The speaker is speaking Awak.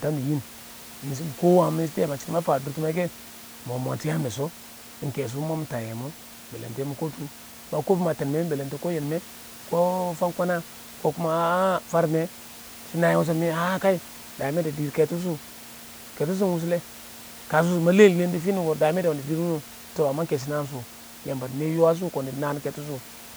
tab dɪ yɪn nɪ shʊ kɪ wangɪn shɪdo ma fan a dʊrtɪmɛ mʊ mɪ mangtɔ yaam dɪ shɪ iɪng keshs mʊ mɪ taiye mʊ ma kɪ bu teenbun mɪn iɪng kɪ yeenbun mɪn kɪ fam kwana a'a iɪng farma iɪng na wushi mɪ a'a farms keto shʊ keto shʊ iɪng wushula kashɪ ma lelen dɪ fini wʊ kʊ dɪ dɪrr wʊnʊ wɪɪn kan kashɪ naan shʊ Yamba dɪ